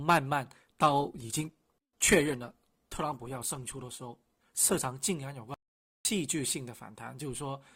慢慢到已经确认了特朗普要胜出的时候，市场竟然有个戏剧性的反弹，就是说